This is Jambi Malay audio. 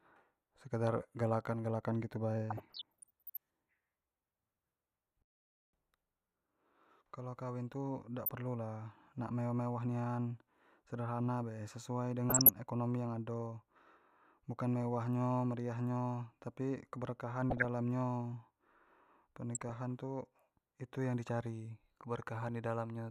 gelakan-gelakan itu bae kalau kawin tu dak perlu lah nak mewah-mewah nian. sederhana bae sesuai dengan ekonomi yang ado, bukan mewah nyo, meriah nyo, tapi keberkahan nyo pernikahan tu itu yang dicari keberkahan di dalam nyo